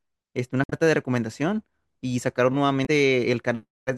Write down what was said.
este, una carta de recomendación y sacaron nuevamente el canal de